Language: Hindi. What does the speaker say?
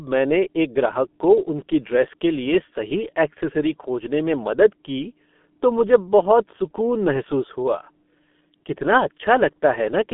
मैंने एक ग्राहक को उनकी ड्रेस के लिए सही एक्सेसरी खोजने में मदद की, तो मुझे बहुत सुक़ून महसूस हुआ। कितना अच्छा लगता है न